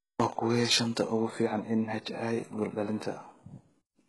waa kuwee shanta ugu fiican n. h. l gool dhalinta